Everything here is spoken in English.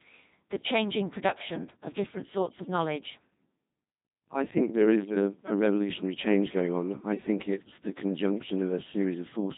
the changing production of different sorts of knowledge. I think there is a, a, revolutionary change going on. I think it's the conjunction of a series of forces